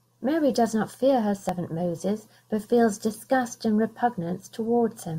Mary does not fear her servant Moses but feels disgust and repugnance towards him.